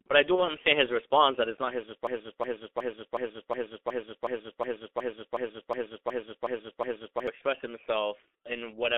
but I do understand his response that it's not his responsibility express himself in whatever